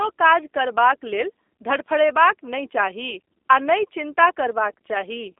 काज करबाक लेल धड़फड़यबाक नहि चाही आ नहि चिन्ता करबाक चाही।